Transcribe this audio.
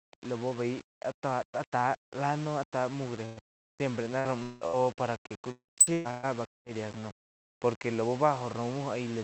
lau bái áh tá- áh tá láh áh tá mugre siempre náh raum oh para que ku chía já la bacteria noh por que lau bá jo raum aih lá ái lá